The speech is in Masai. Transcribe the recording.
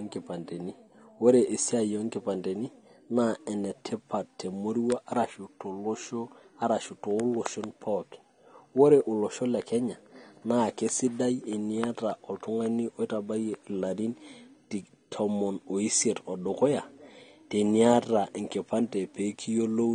oonkipandeni, ore esiai oonkipandeni naa enetipat te murua arashu tooloshon pookin. Ore olosho le Kenya naa kesidai teniata oltung'ani oitabayie ilarrin tom oiset odukuya eniata enkipande pee kiyiolouni